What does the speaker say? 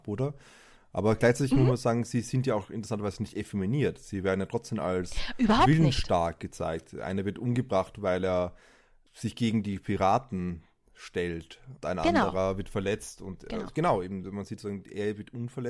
oder? Aber gleichzeitig mhm. muss man sagen, sie sind ja auch interessanterweise nicht effeminiert. Sie werden ja trotzdem als Überhaupt willensstark nicht. gezeigt. Einer wird umgebracht, weil er sich gegen die Piraten stellt. Ein genau. anderer wird verletzt und genau, äh, genau, genau eben, man sieht so, er wird unverletzt,